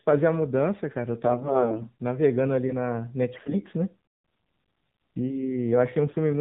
fazer a mudança, cara, eu tava navegando ali na Netflix, né? E eu achei um filme